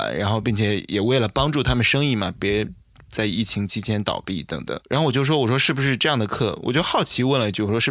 然后并且也为了帮助他们生意嘛，别在疫情期间倒闭等等。然后我就说，我说是不是这样的课？我就好奇问了一句，我说是